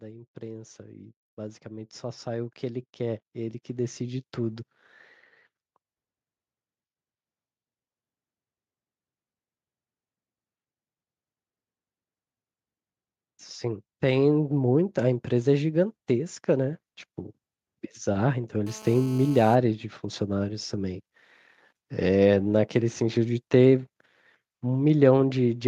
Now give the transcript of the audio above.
imprensa e basicamente só sai o que ele quer, ele que decide tudo. Sim, tem muita, a empresa é gigantesca, né? Tipo, bizarra, então eles têm milhares de funcionários também. É naquele sentido de ter um milhão de, de